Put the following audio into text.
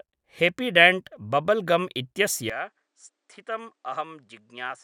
Happydent bubble gum इत्यस्य स्थितं अहं जिज्ञासे